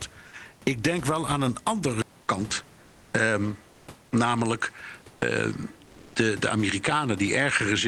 Ik denk wel aan een andere kant, ehm, namelijk. Ehm, de, de, Amerikanen die ergeren zich een